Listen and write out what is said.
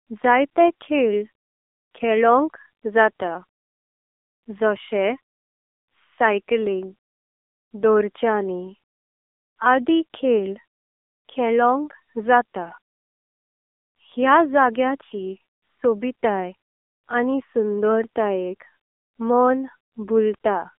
जाईतें खेल कॆळ्वंक जातां। जोशे सायकलिंग धोर्चेणी आदि खेल कॆळ्वंक जातां। हेया जगेचें सोबिताई आनी सुंदोरता एक मण भुलतात।